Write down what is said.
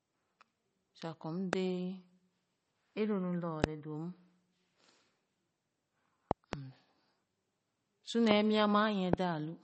sa kɔ m’dē ē lo nu lɔɔre doo mm n su nee mia mia eekèn daalu